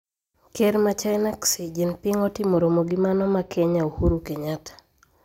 Ker ma China Xi Jinping otimo romo gi mano ma Kenya Uhuru Kenyatta,